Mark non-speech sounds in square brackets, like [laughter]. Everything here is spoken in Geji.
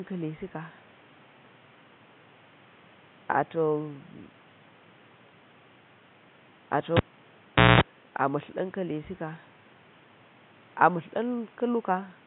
ka̱lisika ato [hesitation] a mitla̱r ɗan kalisika a mtla̱r ɗan kaluka